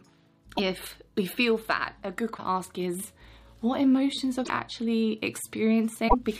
if we feel fat, a good ask is, what emotions are actually experiencing? Because